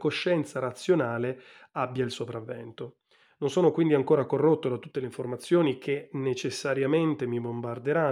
coscienza razionale abbia il sopravvento. Non sono quindi ancora corrotto da tutte le informazioni che necessariamente mi bombarderanno,